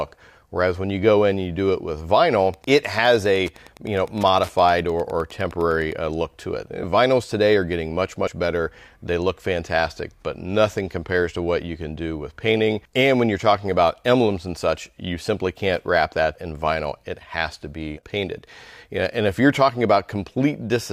Whereas when you go in and you do it with vinyl, it has a you know modified or, or temporary uh, look to it. Uh, vinyls today are getting much, much better. They look fantastic, but nothing compares to what you can do with painting. And when you're talking about emblems and such, you simply can't wrap that in vinyl. It has to be painted. Yeah, and if you're talking about complete